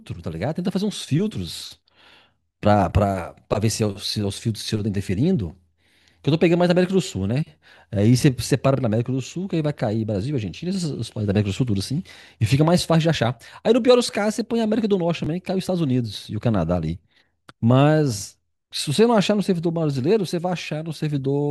tá ligado? Tenta fazer uns filtros pra, pra, pra ver se, é o- se é os fios do Ciro estão interferindo. Que eu tô pegando mais na América do Sul, né? Aí você separa pela América do Sul, que aí vai cair Brasil, Argentina, esses os países da América do Sul, tudo assim. E fica mais fácil de achar. Aí no pior dos casos, você põe a América do Norte também, que cai os Estados Unidos e o Canadá ali. Mas se você não achar no servidor brasileiro, você vai achar no servidor